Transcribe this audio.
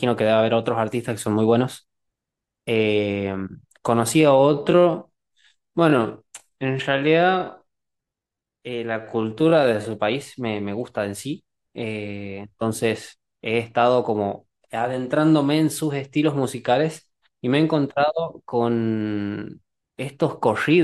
que debe haber otros artistas que son muy buenos. Eh, conocí a otro, bueno, en realidad eh, la cultura de su país me, me gusta en sí, Eh, entonces he estado como adentrándome en sus estilos musicales y me he encontrado con estos